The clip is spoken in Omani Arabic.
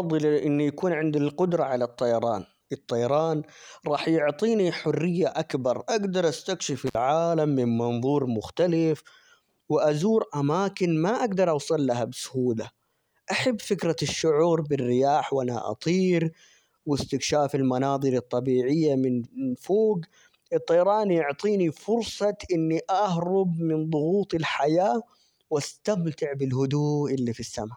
أُفَضِّل إنه يكون عنده القدرة على الطيران، الطيران راح يعطيني حرية أكبر، أجدر أستكشف العالم من منظور مختلف، وأزور أماكن ما أجدر أوصل لها بسهولة، أحب فكرة الشعور بالرياح وأنا أَطِير، واستكشاف المناظر الطبيعية من فوج، الطيران يعطيني فرصة إني أهرب من ضغوط الحياة، وأستمتع بالهدوء اللي في السما.